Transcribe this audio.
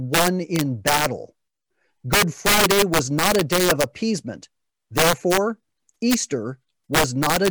won in battle. Good Friday was not a day of appeasement. Therefore, Easter was not a